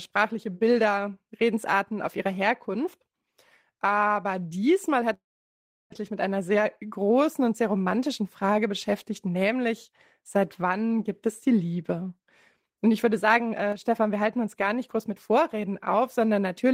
sprachliche Bilder, Redensarten auf ihre Herkunft. Aber diesmal hat tatsächlich mit einer sehr großen und sehr romantischen Frage beschäftigt, nämlich seit wann gibt es die Liebe? Und ich würde sagen, äh, Stefan, wir halten uns gar nicht groß mit Vorreden auf, sondern natürlich,